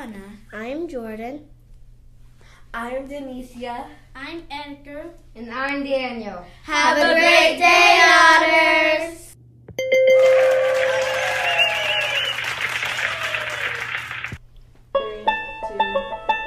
I'm Jordan. I'm Denicia. I'm Edgar. And I'm Daniel. Have, Have a great day.